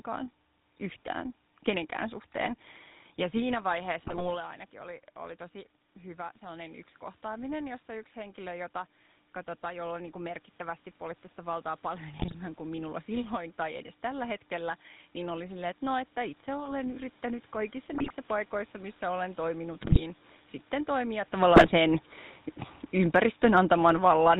yhtään kenenkään suhteen. Ja siinä vaiheessa mulle ainakin oli, oli tosi hyvä sellainen yksi kohtaaminen, jossa yksi henkilö, jota, joka, tota, jolla on niin kuin merkittävästi poliittista valtaa paljon enemmän kuin minulla silloin tai edes tällä hetkellä, niin oli silleen, että no, että itse olen yrittänyt kaikissa niissä paikoissa, missä olen toiminut, niin sitten toimia tavallaan sen ympäristön antaman vallan